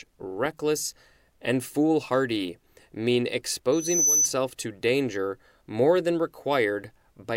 reckless, and foolhardy mean exposing oneself to danger more than required by